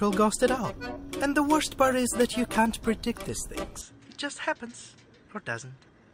ghost at all. And the worst part is that you can't predict these things. It just happens, or doesn't.